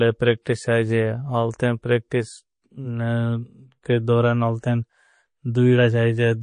प्रेक्टिस रहना ज़रूरी छे प्रेक्टिस के। दोरें अलतें दूईडा